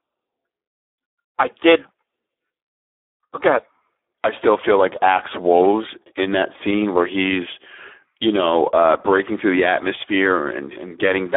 I did. Okay. I still feel like Axe Woves in that scene where he's, you know, uh, breaking through the atmosphere and, and getting